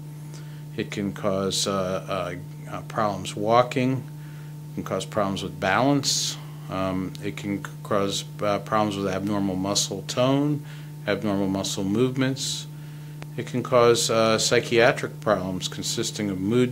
It can cause problems walking, it can cause problems with balance, um, it can cause uh, problems with abnormal muscle tone, abnormal muscle movements. It can cause uh, psychiatric problems consisting of mood